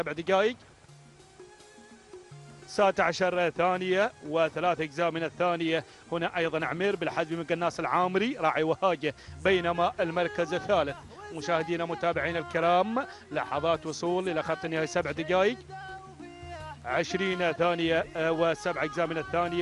سبع دقائق 19 ثانية وثلاث أجزاء من الثانية هنا أيضا عمير بالحزم من قناص العامري راعي وهاجة بينما المركز الثالث مشاهدينا متابعينا الكرام لحظات وصول إلى خط النهائي سبع دقائق 20 ثانية آه، وسبع أجزاء من الثانية